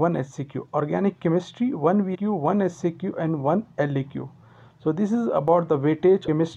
1 saq organic chemistry 1 vsaq 1 saq and 1 laq so this is about the weightage chemistry